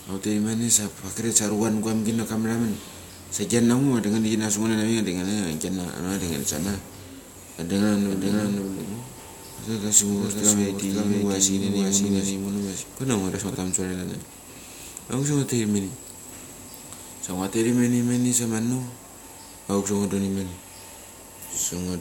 hutet imane sa pakrek sa aru van gua hamki naka maramen sa agia nango vadi ngini dikina ngango vadi ngan sana vadi ngeni valango sa ngu vartkama iraiktaik da hgu vasichi naimono vasik. Nguairas ia ngatamen savara klan avik. Auksa hutet imene, sa nguatet imene imene samanu auk sa ngua don imene, sa ngua